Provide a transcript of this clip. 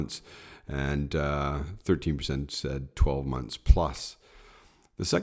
months and uh, 13% said 12 months plus. The second